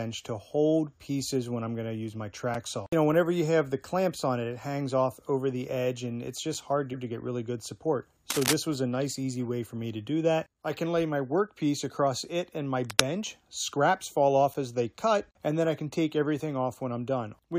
to hold pieces when I'm going to use my track saw. You know, whenever you have the clamps on it, it hangs off over the edge and it's just hard to get really good support. So this was a nice easy way for me to do that. I can lay my workpiece across it and my bench. Scraps fall off as they cut and then I can take everything off when I'm done, which